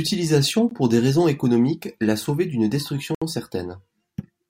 utilisation pour des raisons économiques l'a sauvé d'une destruction certaine.